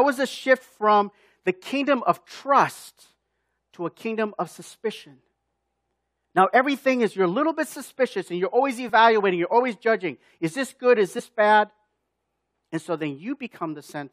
was a shift from the kingdom of trust to a kingdom of suspicion. Now, everything is you're a little bit suspicious and you're always evaluating, you're always judging. Is this good? Is this bad? And so then you become the center